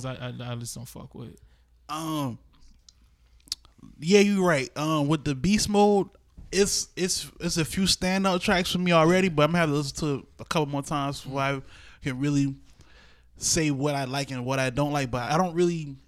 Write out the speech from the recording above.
I, I, I just don't fuck with. Um. Yeah, you're right. Um, with the beast mode, it's it's it's a few standout tracks for me already, but I'm gonna have to listen to a couple more times before I can really say what I like and what I don't like. But I don't really.